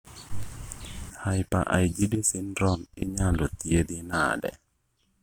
Hyper IgD syndrome inyalo thiedhi nade